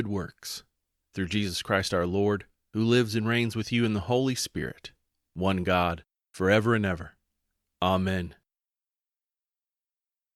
works. Through Jesus Christ our Lord, who lives and reigns with you in the Holy Spirit, one God, forever and ever. Amen.